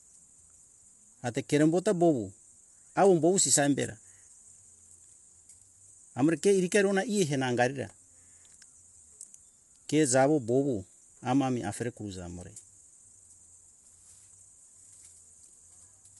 ate kerem bota bowu awo bowu simam bera amore ke iri ke rona iri ke anga arira ke jawo bowu amami afere kurija amore